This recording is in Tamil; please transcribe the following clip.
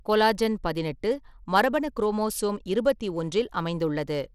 கொலாஜென் பதினெட்டு மரபணு குரோமோசோம் இருபத்தி ஒன்றில் அமைந்துள்ளது.